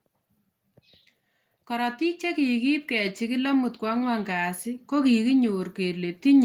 Korotik chekikiip kechigil amut koanguan kasii koginyor kole tinye